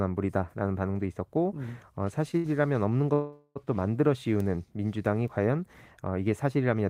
내로남불이다라는 반응도 있었고 음. 어, 사실이라면 없는 것도 만들어 씌우는 민주당이 과연 어, 이게 사실이라면